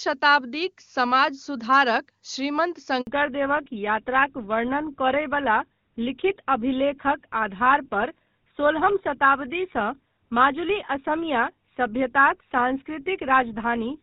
शताब्दीक समाज सुधारक श्रीमन्त शङ्करदेवक यात्राक वर्णन करय बला लिखित अभिलेखक आधार पर सोलहम शताब्दीसँ माजुली असमिया सभ्यताक सांस्कृतिक राजधानी